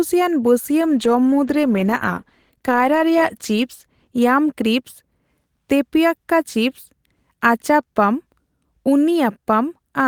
ᱦᱚᱲᱠᱩᱥᱤᱭᱟᱱ ᱵᱟᱹᱥᱭᱟᱹᱢ ᱡᱚᱢ ᱢᱩᱫᱽᱨᱮ ᱢᱮᱱᱟᱜᱼᱟ ᱠᱟᱭᱨᱟ ᱨᱮᱭᱟᱜ ᱪᱤᱯᱚᱥ, ᱤᱭᱟᱢ ᱠᱨᱤᱥᱯᱚᱥ, ᱛᱮᱯᱤᱣᱠᱟ ᱪᱤᱯᱚᱥ, ᱟᱪᱟᱯᱯᱟᱢ, ᱩᱱᱱᱤ ᱟᱯᱯᱟᱢ